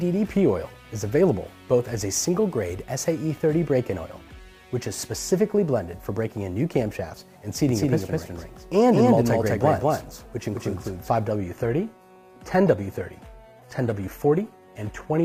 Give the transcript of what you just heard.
ZDDP oil is available both as a single grade SAE 30 break-in oil which is specifically blended for breaking in new camshafts and seating your piston rings, and in multi-grade blends, which includes 5W30, 10W30, 10W40, and